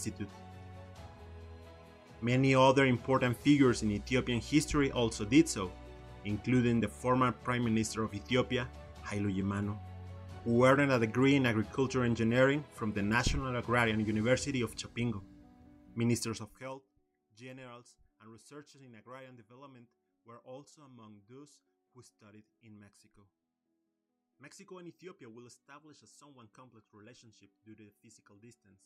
Institute. Many other important figures in Ethiopian history also did so, including the former Prime Minister of Ethiopia, Hailu Geimano who earned a degree in agriculture engineering from the National Agrarian University of Chapingo. Ministers of health, generals, and researchers in agrarian development were also among those who studied in Mexico. Mexico and Ethiopia will establish a somewhat complex relationship due to the physical distance,